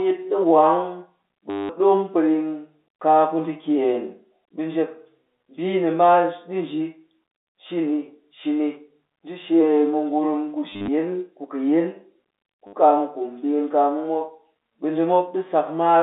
yit ɗi wang, ɓe ɗimu piring kaaku ndi kyeen. Ɓe njep mbii ni mbaa ɗi nji shini shini. Ndi shee mu ngurum ku shi yil, ku kaa mu kum pikinkaam mu mop, ɓe ndi mop ɗi sak maar